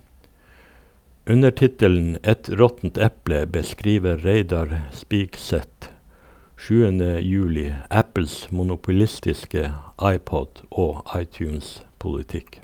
Under tittelen "Et råttent eple" beskriver Reidar Spigseth 7. juli Apples monopolistiske iPod- <og iTunes-politikk.